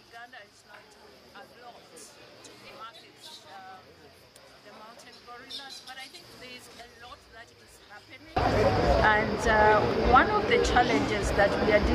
Uganda is not a lot to the markets, um, uh, the mountain gorillas, but I think there is a lot that is happening. And uh, one of the challenges that we are